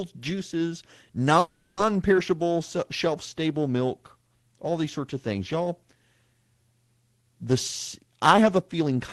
juices, non-perishable shelf stable milk, all these sorts of things. Y'all, the I have a feeling